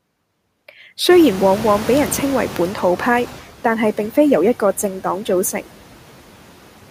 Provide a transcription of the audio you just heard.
雖然往往畀人稱為「本土派」，但係並非由一個政黨組成